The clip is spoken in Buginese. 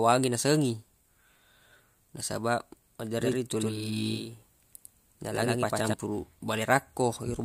wangi nasengi nasabaq maderri tuli nalangngi paccampuru bale rakko yero